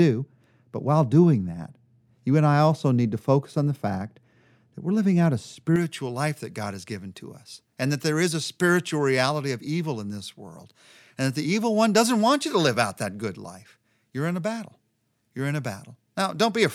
do. But while doing that, you and I also need to focus on the fact that we're living out a spiritual life that God has given to us, and that there is a spiritual reality of evil in this world, and that the evil one doesn't want you to live out that good life. You're in a battle. You're in a battle. Now, don't be